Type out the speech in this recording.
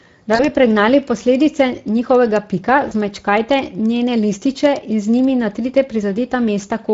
Da pregnali posledice njihovega pika, zmečkajte njene lističe in z njimi natrite prizadeta mesta